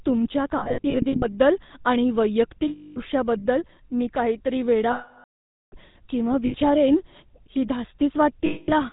तुमच्या कारकिर्दीबद्दल आणि वैयक्तिक आयुष्याबद्दल मी काहीतरी वेडावाकडं किंवा विचारेन ही धास्तीच वाटतेय मला.